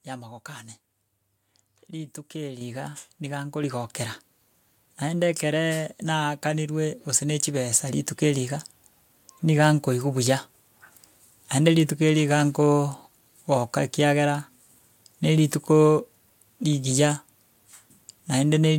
ya mogoko ane, rituko erio iga niga nkorigokera, naende ekereee naakanirwe gose na echibesa rituko erio iga, niga nkoigwa buya. Naaende rituko erio iga nkoooogoka ekiagera na ritukoooo rigiya naende na